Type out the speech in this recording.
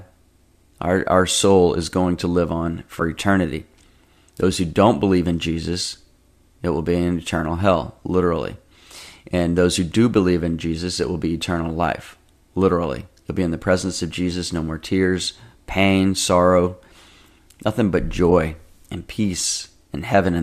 our, our soul is going to live on for eternity. Those who don't believe in Jesus, it will be in eternal hell, literally. And those who do believe in Jesus, it will be eternal life, literally. You'll be in the presence of Jesus, no more tears, pain, sorrow, nothing but joy and peace and heaven in